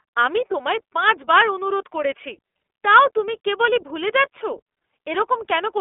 আমি তোমায় পাঁচবার অনুরোধ করেছি তাও তুমি কেবলই ভুলে যাচ্ছো। এরকম কেন